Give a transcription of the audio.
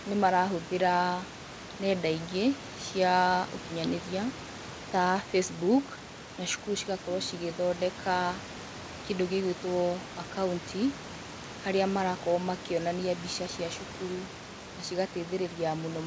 nĩmarahũthĩra nenda ingĩ cia ũkinyanĩria ta Facebook, na cukuru cigakorwo cigĩthondeka kĩndũ gĩ gwĩtwo akaunti, harĩa marakorwo makĩonania mbica cia cukuru na cigateithĩrĩria mũno